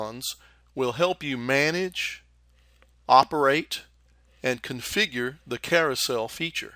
will help you manage, operate, and configure the carousel feature.